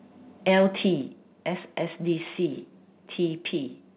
L T S S D C T P